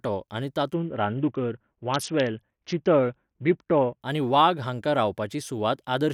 पटो आनी तातूंत रानदुकर, वांस्वेल, चितळ, बिबटो आनी वाग हांकां रावपाची सुवात